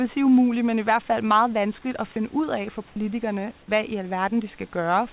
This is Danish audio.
vil sige umulig, men i hvert fald meget vanskeligt at finde ud af for politikerne, hvad i alverden de skal gøre,